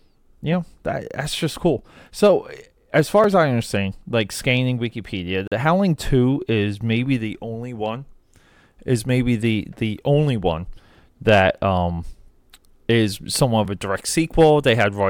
you know that that's just cool. So as far as I understand, like scanning Wikipedia, the Howling Two is maybe the only one, is maybe the the only one that um is somewhat of a direct sequel. They had